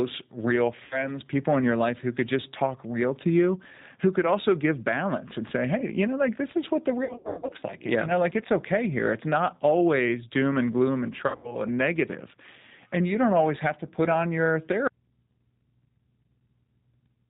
close, real friends, people in your life who could just talk real to you, who could also give balance and say, hey, you know, like this is what the real world looks like. Yeah. You know, like it's okay here. It's not always doom and gloom and trouble and negative. And you don't always have to put on your therapy